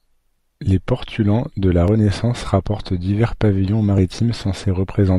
Les portulans de la Renaissance rapportent divers pavillons maritimes censés représenter